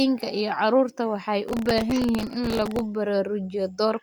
haweenka iyo carruurta waxay u baahan yihiin in lagu baraarujiyo